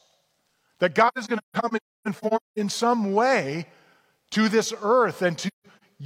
That God is going to come in human form in some way to this earth and to